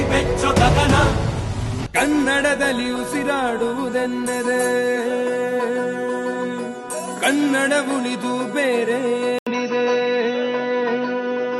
ಕನ್ನಡದಲ್ಲಿ ಉಸಿರಾಡುವುದೆಂದರೆ ಕನ್ನಡ ಉಳಿದು ಬೇರೆ